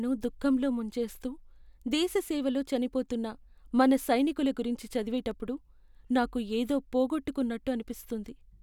దుఖంలో ముంచేస్తూ, దేశ సేవలో చనిపోతున్న మన సైనికుల గురించి చదివేటప్పుడు నాకు ఏదో పోగొట్టుకున్నట్టు అనిపిస్తుంది.